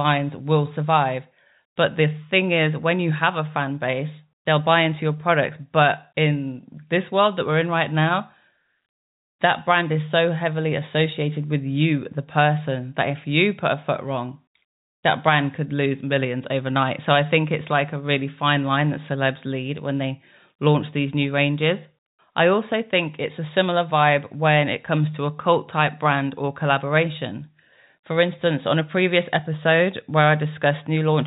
lines will survive. But the thing is, when you have a fan base, they'll buy into your products. But in this world that we're in right now, that brand is so heavily associated with you, the person, that if you put a foot wrong, that brand could lose millions overnight. So I think it's like a really fine line that celebs lead when they launch these new ranges. I also think it's a similar vibe when it comes to a cult type brand or collaboration. For instance, on a previous episode where I discussed new launches